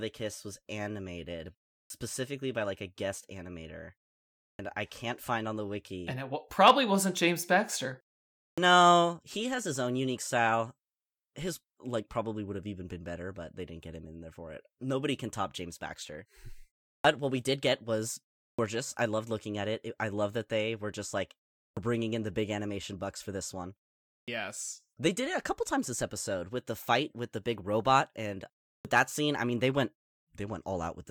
they kiss was animated specifically by like a guest animator and I can't find on the wiki. And it w- probably wasn't James Baxter. No, he has his own unique style his like probably would have even been better, but they didn't get him in there for it. Nobody can top James Baxter. But what we did get was gorgeous. I loved looking at it. I love that they were just like we're bringing in the big animation bucks for this one. Yes. They did it a couple times this episode with the fight with the big robot and with that scene, I mean they went they went all out with the